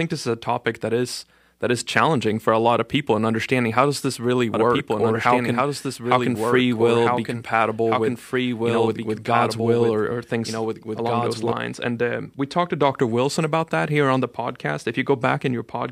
think this is a topic that is that is challenging for a lot of people in understanding how does this really work or how can how can free will be compatible with you know with, with God's will or, or things along those lines. And um, we talked to Dr. Wilson about that here on the podcast. If you go back in your podcast